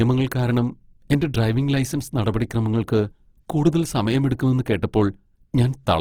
നിയമങ്ങൾ കാരണം എന്റെ ഡ്രൈവിംഗ് ലൈസൻസ് നടപടിക്രമങ്ങൾക്ക് കൂടുതൽ സമയമെടുക്കുമെന്ന് കേട്ടപ്പോ ഞാൻ